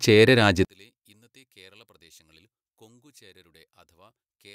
ചേര രാജ്യത്തിലെ ഇന്നത്തെ കേരള പ്രദേശങ്ങളിൽ കൊങ്കു ചേരരുടെ അഥവാ